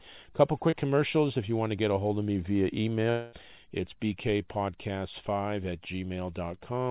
A couple quick commercials. If you want to get a hold of me via email, it's bkpodcast5 at gmail.com.